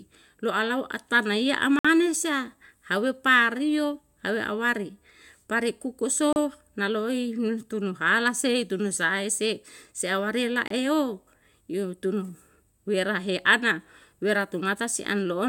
lo alau atanaiya amane sa, hauwe pariyo, hauwe awari, parikukuso nalo'i humtun hala se, tunsae se, seawari ye la'eyo, yeutun werahe ana. Weratumata si an lo'on